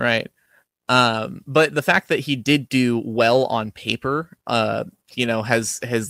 right. Um, but the fact that he did do well on paper, uh, you know, has has